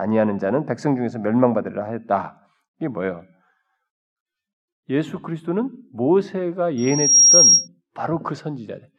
아니하는 자는 백성 중에서 멸망받으리라 하였다. 이게 뭐예요? 예수 그리스도는 모세가 예언했던 바로 그 선지자. 그러니까